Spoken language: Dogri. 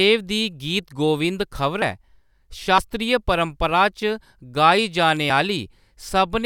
दी गीत गोविंद खबरै शास्त्रीय परंपरा च गाई जाने आह्‌‌‌ली सभनें